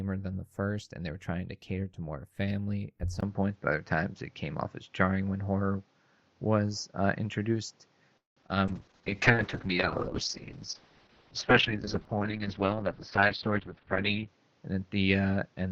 tamer than the first, and they were trying to cater to more family at some points, but other times it came off as jarring when horror was uh, introduced. Um, it kind of took me out of those scenes. Especially disappointing as well that the side stories with Freddy and Thea uh, and the